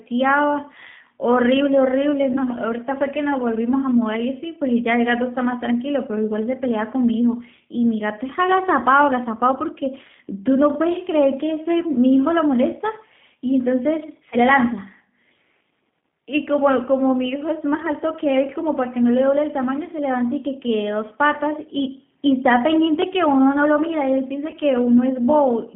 correteaba, horrible, horrible, no, ahorita fue que nos volvimos a mudar y eso y pues ya el gato está más tranquilo, pero igual se pelea con mi hijo y mi gato es agazapado, agazapado porque... Tú no puedes creer que ese mi hijo lo molesta y entonces se le lanza. Y como, como mi hijo es más alto que él, como para que no le doble el tamaño, se levanta y que quede dos patas y, y está pendiente que uno no lo mira. Él piensa que uno es bobo.